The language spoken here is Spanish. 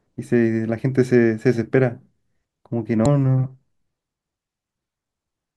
Y se, la gente se, se desespera. Como que no, no.